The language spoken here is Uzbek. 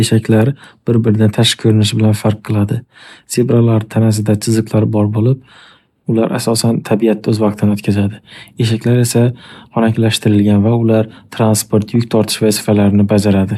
eshaklar bir-biridan tashqi ko'rinishi bilan farq qiladi. Zebralar tanasida chiziklar bor bo'lib, ular asosan tabiatda o'z vaqtini o'tqazadi. Eshaklar esa xonaklashtirilgan va ular transport, yuk tortish vazifalarini bajaradi.